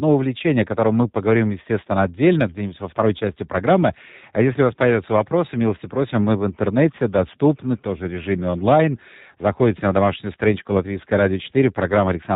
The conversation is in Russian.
одно увлечение, о котором мы поговорим, естественно, отдельно, где-нибудь во второй части программы. А если у вас появятся вопросы, милости просим, мы в интернете доступны, тоже в режиме онлайн. Заходите на домашнюю страничку Латвийское радио 4, программа «Александр